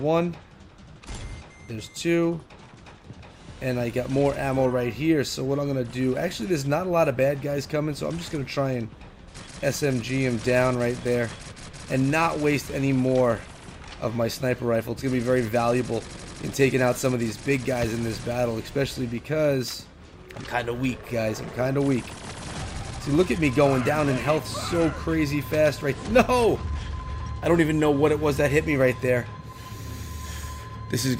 one. There's two. And I got more ammo right here. So what I'm going to do... Actually, there's not a lot of bad guys coming, so I'm just going to try and SMG him down right there. And not waste any more of my sniper rifle. It's going to be very valuable in taking out some of these big guys in this battle, especially because I'm kind of weak, guys. I'm kind of weak. See, look at me going down in health so crazy fast right... No! I don't even know what it was that hit me right there. This is